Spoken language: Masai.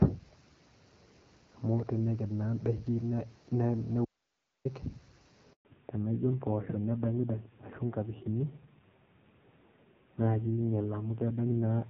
amu tenenya naa indaki neud tanaa ijo impoosho nedanydany ashu inkapishini naa keinyal amu kedanyu naa.